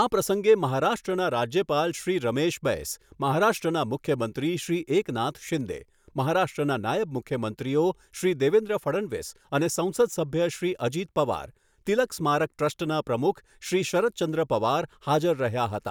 આ પ્રસંગે મહારાષ્ટ્રના રાજ્યપાલ શ્રી રમેશ બૈસ, મહારાષ્ટ્રના મુખ્યમંત્રી શ્રી એકનાથ શિંદે, મહારાષ્ટ્રના નાયબ મુખ્યમંત્રીઓ શ્રી દેવેન્દ્ર ફડણવીસ અને સંસદ સભ્ય શ્રી અજિત પવાર, તિલક સ્મારક ટ્રસ્ટના પ્રમુખ શ્રી શરદચંદ્ર પવાર હાજર રહ્યા હતા.